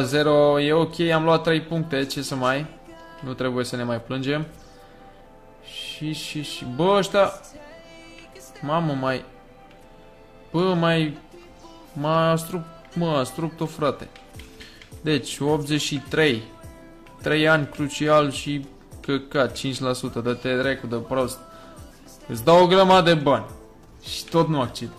0 e ok, am luat 3 puncte, ce să mai Nu trebuie să ne mai plângem Și, și, și, bă, ăștia Mamă, mai Bă, mai M-a strupt, mă, strupt o frate Deci, 83 3 ani crucial și căcat, 5% Dă-te dracu, dă prost Îți dau o grămadă de bani Și tot nu accept.